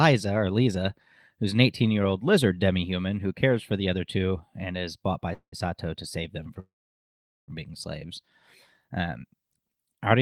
Liza or Lisa, who's an 18 year old lizard demi human who cares for the other two and is bought by Sato to save them from being slaves. Um,